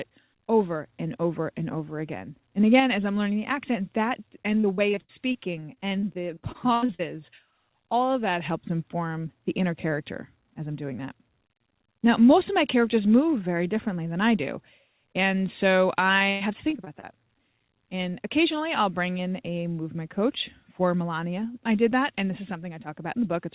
it over and over and over again. And again, as I'm learning the accent, that and the way of speaking and the pauses, all of that helps inform the inner character as I'm doing that. Now, most of my characters move very differently than I do. And so I have to think about that. And occasionally I'll bring in a movement coach poor Melania. I did that, and this is something I talk about in the book. It's